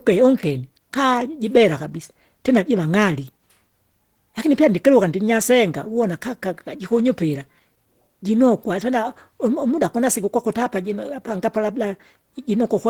yongeni kaa! jibera kabisa, tena jiva ng'ari. lakini pia ndikivuka ndinyasenga, uvoka ka- ka- ka jikunyupira. Jinokwa tena, um- umuda kunasiku kwakuta apa jino apange apa labda, jinoko